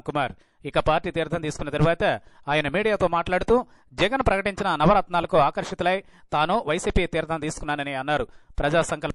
కుమార్ ఇక పార్టీ తీర్థం తీసుకున్న తర్వాత ఆయన మీడియాతో మాట్లాడుతూ జగన్ ప్రకటించిన నవరత్నాలకు ఆకర్షితులై తాను వైసీపీ తీర్థం తీసుకున్నానని అన్నారు ప్రజా సంకల్ప